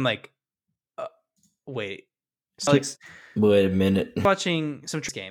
like, uh, wait. Alex, wait a minute. watching some game.